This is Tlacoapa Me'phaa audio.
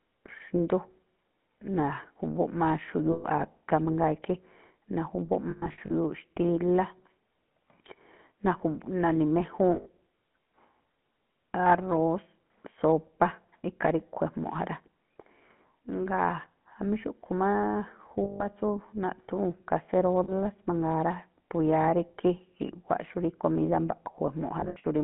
xndú, na̱ju̱mbúꞌmaa xuyuuꞌ a̱ga mangaa ikhí, na̱ju̱mbúꞌmaa xuyuuꞌ xtílá, na̱ju̱ꞌ na̱ni̱méjúúnꞌ arrós, sópá, ikhaa ríꞌkhui̱ ejmu̱ꞌ ja rá. Jngáa̱ jamí xúꞌkhui̱ má júwá tsú naꞌthúu̱n kaserólás mangaa rá, po yáá rí ikhí, i̱ꞌwáꞌ xú rí komídá mba̱ꞌju̱ ejmu̱ꞌ ja rá. Xú rí